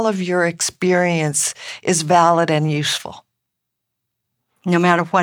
of your experience is valid and useful. No matter what